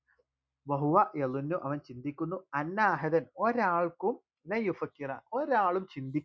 ബഹുവ യലുന്നു അവൻ ചിന്തിക്കുന്നു അന്നാഹദൻ ഒരാൾക്കും ലയുഫക്കിറ ഒരാളും